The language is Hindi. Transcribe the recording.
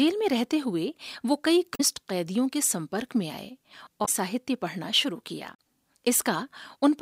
जेल में रहते हुए वो कई कम्युनिस्ट कैदियों के संपर्क में आए साहित्य पढ़ना शुरू किया इसका उन